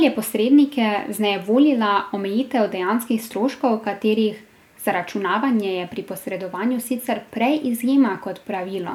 je posrednike vznejevoljila omejitev dejanskih stroškov, katerih zaračunavanje je pri posredovanju sicer prej izjema kot pravilo.